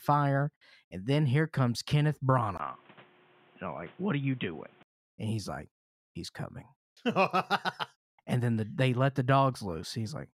fire. And then here comes Kenneth Branagh. And I'm like, what are you doing? And he's like, he's coming. and then the, they let the dogs loose. He's like,